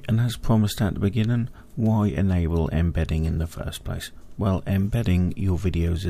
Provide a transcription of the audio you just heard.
and as promised at the beginning, why enable embedding in the first place? Well, embedding your videos